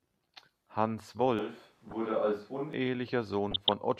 Hans Wolff wurde als unehelicher Sohn von Otto